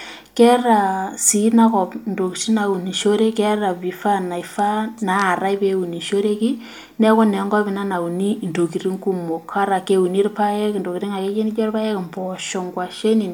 keeta sii inakop fifaa naaifa pee eunishoreki ,neeku naa ina enkop nauni ntokiting kumok keuni